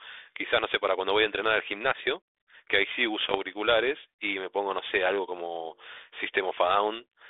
Quizás, no sé, para cuando voy a entrenar al gimnasio, que ahí sí uso auriculares y me pongo, no sé, algo como System of a Down,